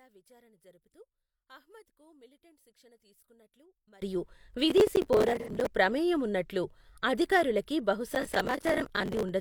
విచారణ జరుపుతూ, అహ్మద్కు మిలిటెంట్ శిక్షణ తీసుకున్నట్లు మరియు విదేశీ పోరాటంలో ప్రమేయం ఉన్నట్లు అధికారులకి బహుశా సమాచారం అంది